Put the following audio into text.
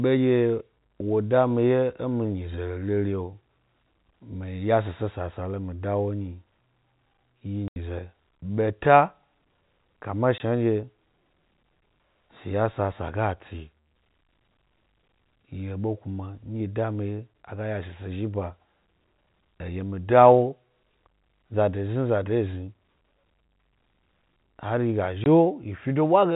Ɓe ɗye wo dami wye e mi nyize rere’o, mi yashise sasale mi da wo nyi yi nyneze ɓeta kama shandye siyasa sa ga tsi, yi ebe kuma nɗye da mi wye aga yashise zhi bae eɗye mi da wo, zade zni, zade ezni hari yi zhio yi fido bwage.